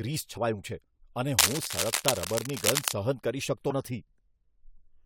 Greece છવાયું છે અને હું સળગતા રબરની ગંધ સહન કરી શકતો નથી.